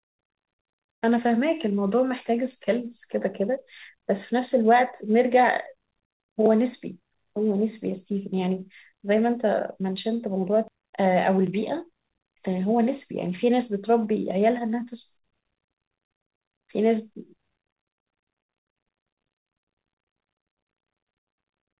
انا فاهماك الموضوع محتاج سكيلز كده كده بس في نفس الوقت نرجع هو نسبي هو نسبي يا ستيفن يعني زي ما انت منشنت موضوع آه، او البيئة آه، هو نسبي يعني في ناس بتربي عيالها انها تسكت في ناس